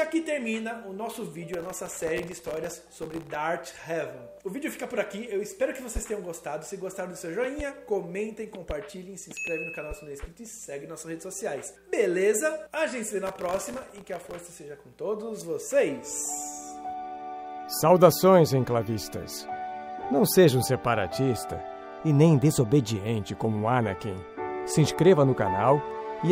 aqui termina o nosso vídeo, a nossa série de histórias sobre Darth Heaven. O vídeo fica por aqui, eu espero que vocês tenham gostado. Se gostaram do seu joinha, comentem, compartilhem, se inscrevam no canal se não é inscrito e segue nossas redes sociais. Beleza? A gente se vê na próxima e que a força seja com todos vocês. Saudações, enclavistas. Não seja um separatista e nem desobediente como Anakin. Se inscreva no canal e